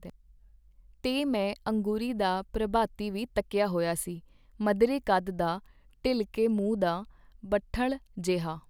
ਤੇ ਮੈਂ ਅੰਗੂਰੀ ਦਾ ਪ੍ਰਭਾਤੀ ਵੀ ਤੱਕੀਆ ਹੋਇਆ ਸੀ, ਮਧਰੇ ਕੱਦ ਦਾ, ਢਿਲਕੇ ਮੂੰਹ ਦਾ, ਬੱਠਲ ਜਿਹਾ.